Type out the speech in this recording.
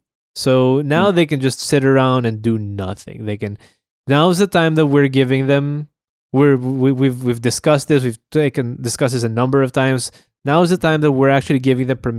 So now mm. they can just sit around and do nothing. They can. Now's the time that we're giving them. We're we, we've we've discussed this. We've taken discussed this a number of times now is the time that we're actually giving them permission